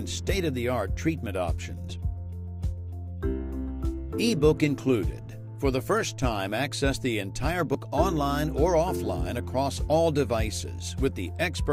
and state of the art treatment options. Ebook included for the first time, access the entire book online or offline across all devices with the Expert